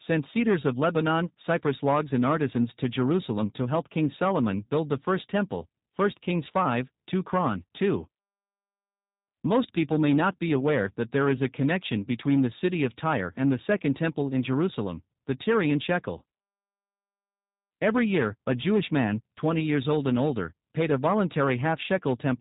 sent cedars of Lebanon, cypress logs, and artisans to Jerusalem to help King Solomon build the first temple, 1 Kings 5, 2 Chron, 2. Most people may not be aware that there is a connection between the city of Tyre and the second temple in Jerusalem, the Tyrian shekel. Every year, a Jewish man, 20 years old and older, paid a voluntary half shekel temple